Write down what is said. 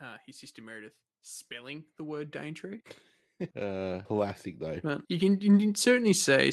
uh, his sister Meredith spelling the word Daintree. Uh, classic though. But you can, certainly say,